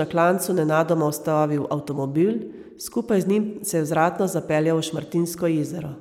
na klancu nenadoma ustavil avtomobil, skupaj z njim se je vzratno zapeljal v Šmartinsko jezero.